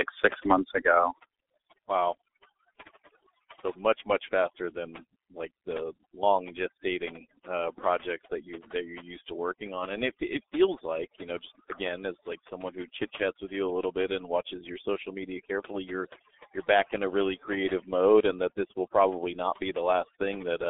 like six months ago. Wow. So much, much faster than like the long gestating uh, projects that you that you're used to working on, and it it feels like you know just again as like someone who chit chats with you a little bit and watches your social media carefully, you're you're back in a really creative mode, and that this will probably not be the last thing that